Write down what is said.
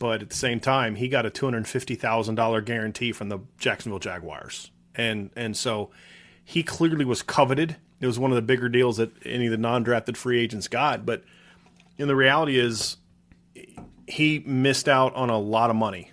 but at the same time, he got a two hundred fifty thousand dollar guarantee from the Jacksonville Jaguars, and and so he clearly was coveted. It was one of the bigger deals that any of the non-drafted free agents got, but in the reality is he missed out on a lot of money.